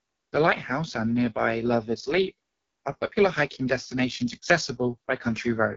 The lighthouse and nearby "Lover's Leap" are popular hiking destinations accessible by county road.